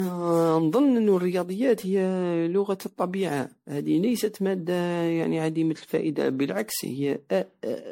نضن انو الرياضيات هي لغة الطبيعة هدي ليست مادة يعني عديمة الفائدة بالعكس هي